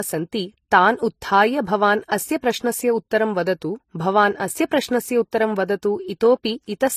सन्ति तान् उत्थाय भवान् अस्य प्रश्नस्य उत्तरं वदतु भवान् अस्य प्रश्नस्य उत्तरं वदतु इतोपि